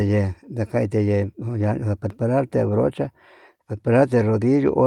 ye'e ndakete ye'e unda ndakanrate brocha ndakararte rodillo